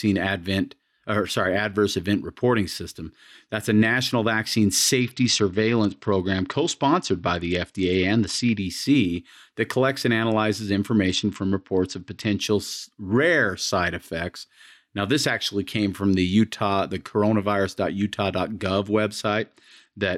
Advent or sorry, Adverse Event Reporting System. That's a national vaccine safety surveillance program co sponsored by the FDA and the CDC that collects and analyzes information from reports of potential rare side effects now, this actually came from the Utah, the coronavirus.utah.gov website that